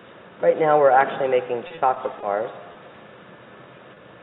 Right now we're actually making chocolate bars.